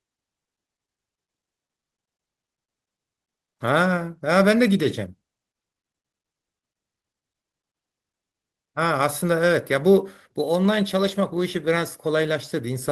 Ha, ha ben de gideceğim. Ha aslında evet ya bu bu online çalışmak bu işi biraz kolaylaştırdı.